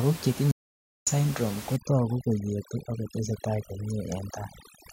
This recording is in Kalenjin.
lagok chetinyei syndrome kotogu koyetu ak kotesetai komie en tai